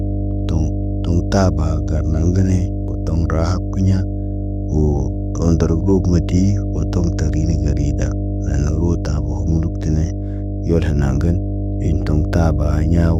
Toŋg, toŋg taba garnaŋg gene. Wo toŋg rahab kiɲa. Woo ondəra gog matii, wo tok tarini garida, naan na oo taabo huk muluk tine. Yolhen naŋgən, in toŋg taba ɲawo